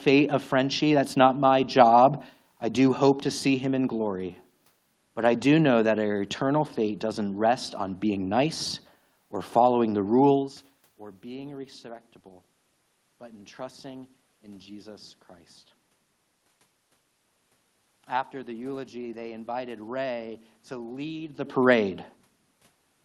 fate of Frenchie. That's not my job. I do hope to see him in glory. But I do know that our eternal fate doesn't rest on being nice or following the rules or being respectable, but in trusting in Jesus Christ. After the eulogy, they invited Ray to lead the parade,